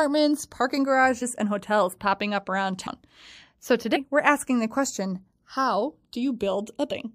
apartments, parking garages, and hotels popping up around town. So today, we're asking the question how do you build a building?